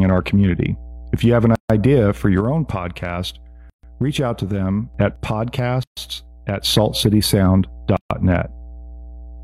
in our community. If you have an idea for your own podcast, reach out to them at podcasts at saltcitysound.net.